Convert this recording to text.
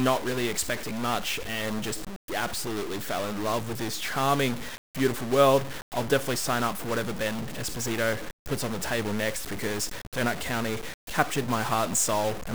not really expecting much, and just absolutely fell in love with this charming, beautiful world I'll definitely sign up for whatever Ben Esposito puts on the table next because Donut County captured my heart and soul, and